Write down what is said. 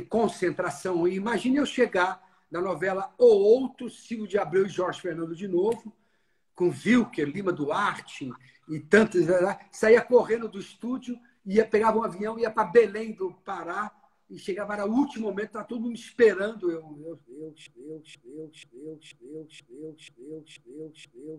concentração. E imagine eu chegar na novela O Outro, Silvio de Abreu e Jorge Fernando de novo, com Vilker, Lima Duarte e tantos. Né, saía correndo do estúdio, ia, pegar um avião, ia para Belém do Pará, e chegava era o último momento, estava todo mundo esperando eu, eu, eu